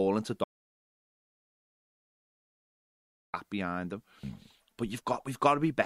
ball into Dom gap behind them. Mm. But you've got we've got to be